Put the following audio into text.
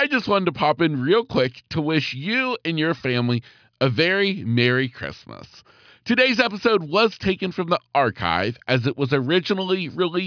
I just wanted to pop in real quick to wish you and your family a very Merry Christmas. Today's episode was taken from the archive as it was originally released